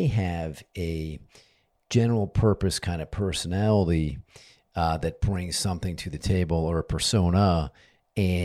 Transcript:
have a general purpose kind of personality uh, that brings something to the table or a persona,